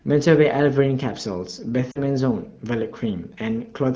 Meteospasmyl Alverine Capsules Betamethasone Valerate Cream and